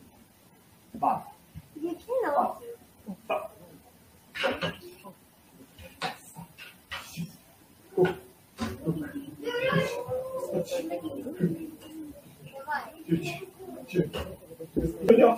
まあ。Thank you. すい悲